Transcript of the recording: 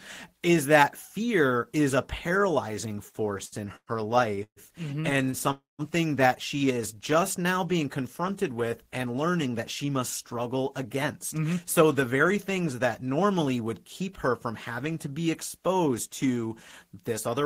Is that fear is a paralyzing force in her life mm-hmm. and something that she is just now being confronted with and learning that she must struggle against. Mm-hmm. So, the very things that normally would keep her from having to be exposed to this other